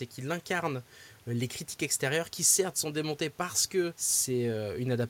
qu'il incarne euh, les critiques extérieures qui certes sont démontées parce que c'est euh, une